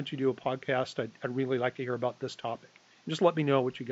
don't you do a podcast? I'd, I'd really like to hear about this topic. And just let me know what you guys